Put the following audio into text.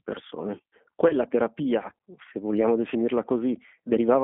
persone quella terapia, se vogliamo definirla così, derivava